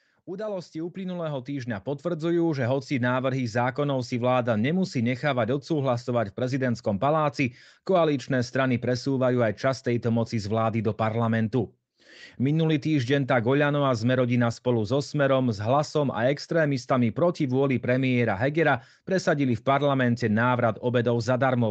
Udalosti uplynulého týždňa potvrdzujú, že hoci návrhy zákonov si vláda nemusí nechávať odsúhlasovať v prezidentskom paláci, koaličné strany presúvajú aj čas tejto moci z vlády do parlamentu. Minulý týždeň tak Oľano a Zmerodina spolu so Smerom, s Hlasom a extrémistami proti vôli premiéra Hegera presadili v parlamente návrat obedov zadarmo